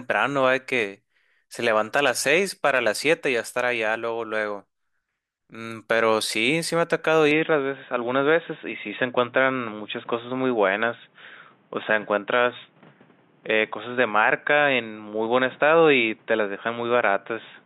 temprano, ¿va? De Que se levanta a las seis para las siete y ya estar allá luego, luego. Mm, pero sí, sí me ha tocado ir las veces, algunas veces y sí se encuentran muchas cosas muy buenas. O sea, encuentras eh, cosas de marca en muy buen estado y te las dejan muy baratas.